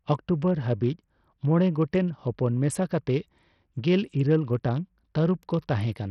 October ᱦᱟᱹᱵᱤᱡ, ᱢᱚᱬᱮ ᱜᱚᱴᱮᱱ ᱦᱚᱯᱚᱱ ᱢᱮᱥᱟ ᱠᱟᱛᱮ ᱜᱮᱞ ᱤᱨᱟᱹᱞ ᱜᱚᱴᱟᱝ ᱛᱟᱹᱨᱩᱵ ᱠᱚ ᱛᱟᱦᱮᱸᱠᱟᱱᱟ